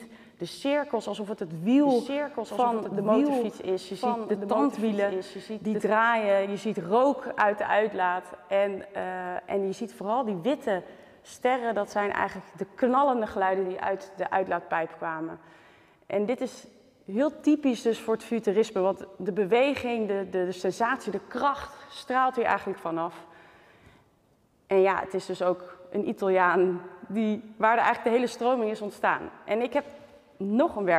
de cirkels alsof het het wiel van de motorfiets is. Je ziet de tandwielen die draaien. Je ziet rook uit de uitlaat. En, eh, en je ziet vooral die witte sterren. Dat zijn eigenlijk de knallende geluiden die uit de uitlaatpijp kwamen. En dit is heel typisch dus voor het futurisme. Want de beweging, de, de sensatie, de kracht straalt hier eigenlijk vanaf. En ja, het is dus ook een Italiaan, die, waar er eigenlijk de hele stroming is ontstaan. En ik heb nog een werk